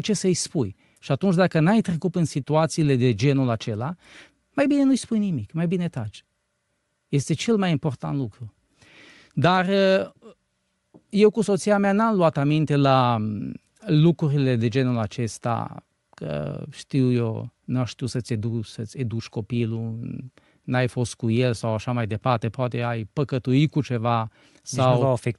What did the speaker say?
ce să-i spui. Și atunci, dacă n-ai trecut în situațiile de genul acela, mai bine nu-i spui nimic, mai bine taci. Este cel mai important lucru. Dar uh, eu cu soția mea n-am luat aminte la mm, lucrurile de genul acesta, că știu eu, n știu să-ți edu, să-ți educi copilul, n-ai fost cu el sau așa mai departe, poate ai păcătuit cu ceva. Deci sau... Deci nu v-a afectat